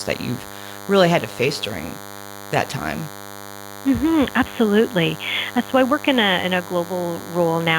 that you've really had to face during that time? Mm-hmm, absolutely. Uh, so I work in a in a global role now,